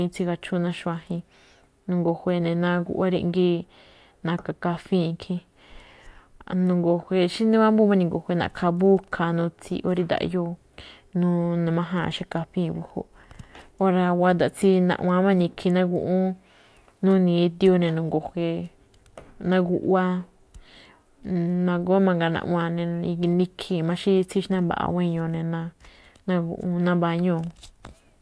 tsi gachúún ná xuajen. Nu̱ngu̱juwe̱e̱ ne̱, ná guꞌwá rí gíiꞌ, ná na̱ka̱ kafíi̱n ikhíin nu̱ngu̱juwe̱e̱. Xí wámbúu̱n máꞌ ni̱gu̱juwe̱e̱ na̱ꞌkha̱a̱ mbúkha̱a̱, nutsi̱i̱ iꞌwá rí ndaꞌyóo, nuni̱i̱ májáa̱n ixe̱ kafíi̱n mbu̱júꞌ. Óra̱ guáda̱ꞌ tsí naꞌwaan máꞌ ikhiin ná guꞌwúún, nuni̱i̱ idiuu̱ ne̱ nu̱ngu̱juwe̱e̱, ná nuꞌwáá, nagóó mangaa naꞌwa̱a̱n ne̱, jináá ikhii̱n xí tsíxná mbaꞌa guéño ne̱ ná guꞌwúu̱n ná mbañúu̱.